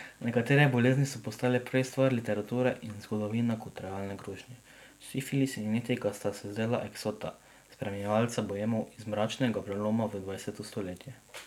Nekatere bolezni so postale prej stvar literature in zgodovine kot realna grožnja, sifilis in jetika sta se zdela eksota, spremljevalca boemov iz mračnega preloma v dvajseto stoletje.